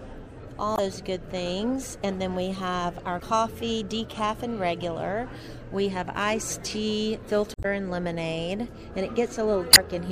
all those good things, and then we have our coffee, decaf and regular. We have iced tea, filtered and lemonade, and it gets a little dark in